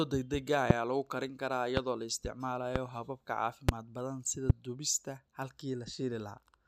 degdeg ah ayaa lagu karin karaa iyadoo la isticmaalayo habab ka caafimaad badan sida dubista halkii la shiili lahaa.